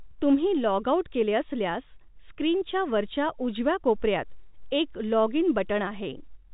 तुम्ही log out केले असल्यास स्क्रीनच्या वरच्या उजव्या कोपऱ्यात एक लॉग इन बटण आहे.